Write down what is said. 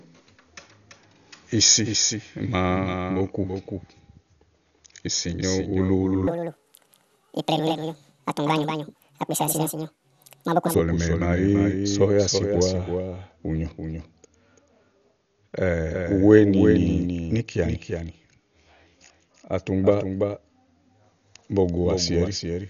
ìsì màa bòó ku, ìsì nyoo ululuulu, ìplèɖù nyòo átùŋgba nyòo ákpesè ási nyòo, màa bokù sɔ̀lìmè màa ɖí sɔ̀hɛ́ àsì búá ù nyo ù wèe nì nì níìkeanì àtùŋgba bògò àsi ɛɖí